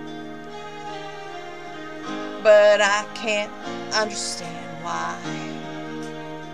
But I can't understand why.